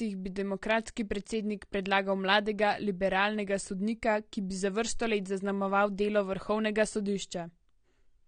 bi demokratski predsednik predlagal mladega, liberalnega sodnika, ki bi za vrsto let zaznamoval delo vrhovnega sodišča.